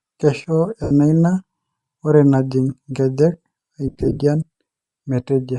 keisho ena ina are najing inkejek aitejian..metejia.